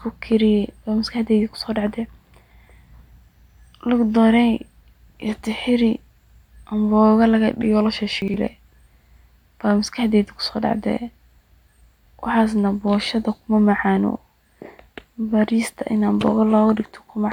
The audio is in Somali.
kaariye aya maskaxdey kuso dhacde, lug doorey iyo tixiri amboga laga dhige oo la shilshiile ba maskaxdeyda kuso dhacde, waxasna boshoda kuma macaano, bariska ini amboga loga dhigto uu ku